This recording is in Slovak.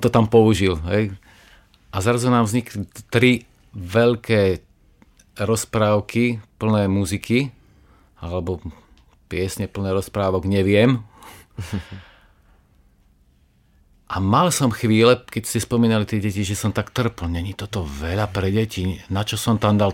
to tam použil, hej a zrazu nám vznikli tri veľké rozprávky plné muziky, alebo piesne plné rozprávok, neviem. A mal som chvíle, keď si spomínali tie deti, že som tak trpl. Není toto veľa pre deti. Na čo som tam dal